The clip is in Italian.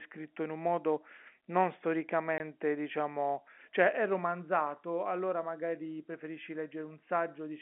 scritto in un modo non storicamente, diciamo, cioè è romanzato, allora magari preferisci leggere un saggio,